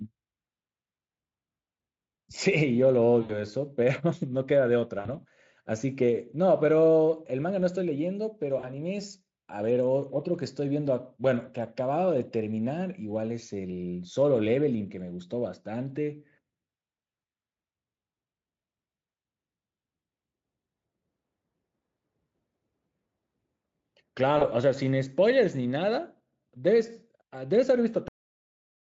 Sí, yo lo odio eso, pero no queda de otra, ¿no? Así que, no, pero el manga no estoy leyendo, pero animes. A ver, o- otro que estoy viendo, ac- bueno, que acababa de terminar, igual es el Solo Leveling, que me gustó bastante. Claro, o sea, sin spoilers ni nada, debes, ah, debes haber visto tal